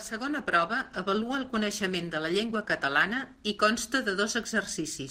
segona prova avalua el coneixement de la llengua catalana i consta de dos exercicis.